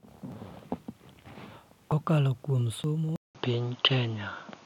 Kokalo kuom somo e piny Kenya.